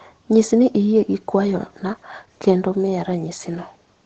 Nyis ni iyie gi kwayo na kendo miya ranyisi no.